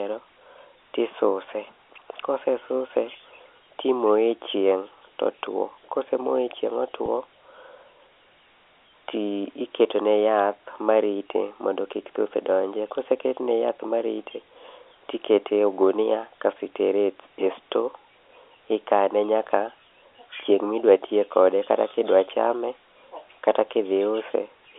dero ,tisuse. Kosesuse, timoye e chieng' totuwo. Kosemoye e chieng' e otuwo, tiketo ne yath marite mondo kik thuth donjie. Koseketne yath marite, tikete e ogunia kasto itere e store ikane nyaka chieng' midwa tiye kode kata kidwachame kata ka idhi use